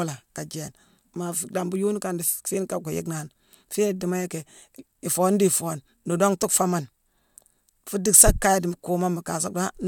lack ka jééne. Maa bambu yooni kane dii fiine kane goo yick nani. Fiine idiimo yicki ifoone dii ifoone. Nuu dongtu foomane, fuu dick sa kaye dii mu kuumoma kaasa diiwoo han